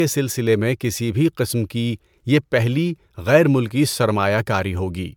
سلسلے میں کسی بھی قسم کی یہ پہلی غیر ملکی سرمایہ کاری ہوگی۔